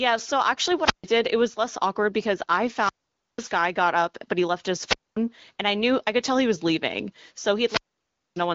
Yeah. So actually, did, it was less awkward because I guy got up, but he left his phone, and I knew I could tell he was leaving. So he one